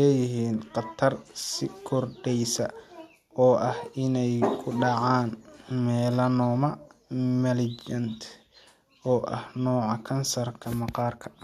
leeyihiin khatar sii kordhaysa oo ah inay ku dhacaan melanoma malignant, oo ah nooca kansarka maqaarka.